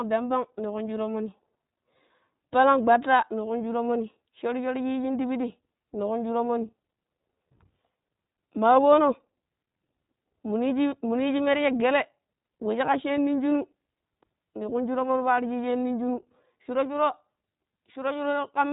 dambang ne ƙunji to̱mo̱ni palang gbatta ne ƙunji to̱mo̱ni sho̱r-shor shi yiijin ti piɗi ne ƙunji to̱mo̱ni ma aboono̱ minu yiiji minu yiiji merje gale wu shi ƙacceeno̱ no̱ng shinu ne ƙunji to̱mo̱n paaro̱ shi yiijeeno̱ no̱ng shinnu shuro̱-shuro̱ shuro̱-shuro̱ ƙamma